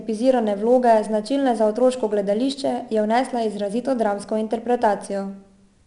tipizirane vloge, značilne za otroško gledališče, je vnesla izrazito dramsko interpretacijo.